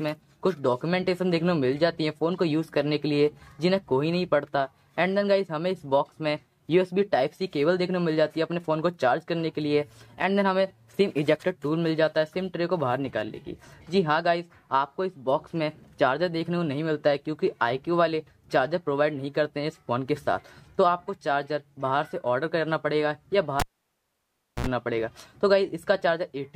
में कुछ डॉक्यूमेंटेशन देखने को मिल जाती है फ़ोन को यूज़ करने के लिए जिन्हें कोई नहीं पड़ता एंड देन गाइज हमें इस बॉक्स में यूएसबी टाइप सी केबल देखने को मिल जाती है अपने फ़ोन को चार्ज करने के लिए एंड देन हमें सिम इजेक्टर टूल मिल जाता है सिम ट्रे को बाहर निकालने की जी हाँ गाइस आपको इस बॉक्स में चार्जर देखने को नहीं मिलता है क्योंकि आई वाले चार्जर प्रोवाइड नहीं करते हैं इस फ़ोन के साथ तो आपको चार्जर बाहर से ऑर्डर करना पड़ेगा या बाहर करना पड़ेगा तो गाइज इसका चार्जर एटीन